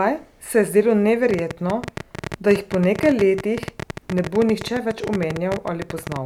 se je zdelo neverjetno, da jih po nekaj letih ne bo nihče več omenjal ali poznal.